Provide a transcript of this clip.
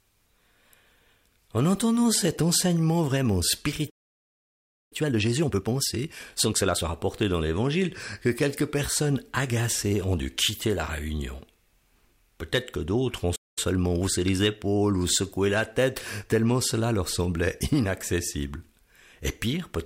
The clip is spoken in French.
En entendant cet enseignement vraiment spirituel de Jésus, on peut penser, sans que cela soit rapporté dans l'Évangile, que quelques personnes agacées ont dû quitter la réunion. Peut-être que d'autres ont seulement haussé les épaules ou secoué la tête, tellement cela leur semblait inaccessible. Et pire,